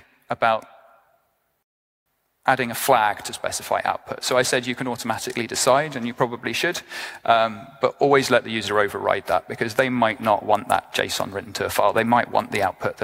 about adding a flag to specify output. So I said you can automatically decide, and you probably should, um, but always let the user override that, because they might not want that JSON written to a file. They might want the output